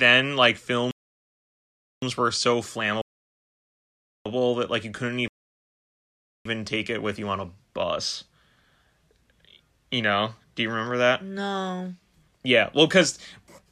then, like films were so flammable that like you couldn't even take it with you on a bus. You know? Do you remember that? No. Yeah. Well, because